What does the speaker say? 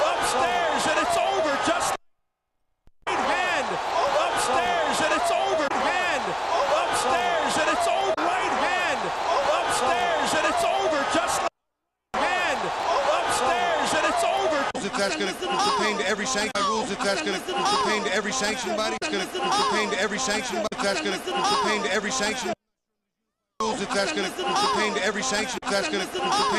that's going to pertain to every sanction rules, if that's going to pertain to every sanction body, it's going to pertain to every sanction body, that's going to pertain to every sanction rules, if that's going to pertain to every sanction, that's going to pertain